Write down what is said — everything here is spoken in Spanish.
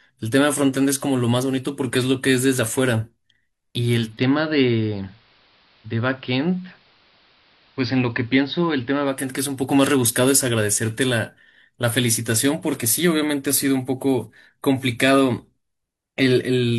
el tema de frontend es como lo más bonito porque es lo que es desde afuera. Y el tema de, de backend, pues en lo que pienso, el tema de backend que es un poco más rebuscado es agradecerte la, la felicitación porque sí, obviamente ha sido un poco complicado el, el